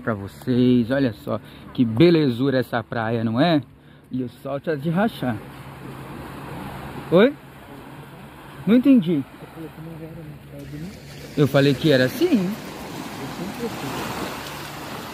pra vocês. Olha só que belezura essa praia, não é? E o sol tá de rachar. Oi? Não entendi. Eu falei que era assim.